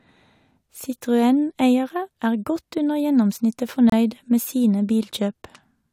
Citroën- eiere er godt under gjennomsnittet fornøyd med sine bilkjøp.